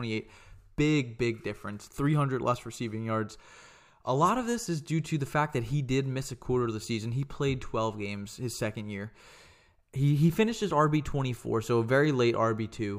28. Big, big difference. 300 less receiving yards. A lot of this is due to the fact that he did miss a quarter of the season. He played 12 games his second year. He, he finished his RB24, so a very late RB2.